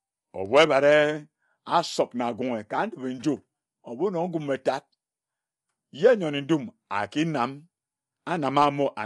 oba ebare asop na agunghi ka ndipe-nju owunom ngum etat ye nyor nne ndum akinam anama more